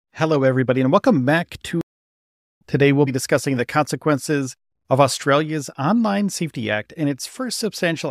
Hello, everybody, and welcome back to Today, we'll be discussing the consequences of Australia's Online Safety Act and its first substantial